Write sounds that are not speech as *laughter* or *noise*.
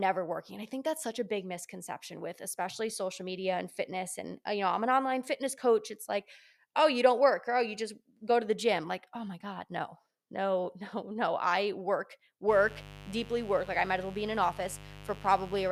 never working. And I think that's such a big misconception with especially social media and fitness. And, uh, you know, I'm an online fitness coach. It's like, oh, you don't work or oh, you just go to the gym. Like, oh my God, no, no, *laughs* no, no. I work, work, deeply work. Like I might as well be in an office for probably